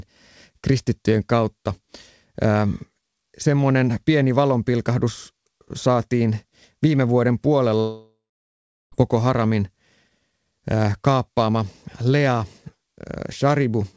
kristittyjen kautta. Ähm, semmoinen pieni valonpilkahdus saatiin viime vuoden puolella, Boko Haramin äh, kaappaama Lea äh, Sharibu-niminen